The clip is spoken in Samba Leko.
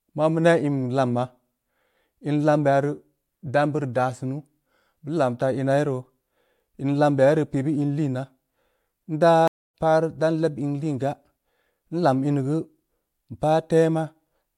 Ma meu neb in be lamma, in lamnbe aah rii. dam beuri da sunu. beu lam taa inaa ye roo. in lambeya ye roo pii beu in liinaa, nda paru nden leb inliin gaa. nlam ini geu, npah tema.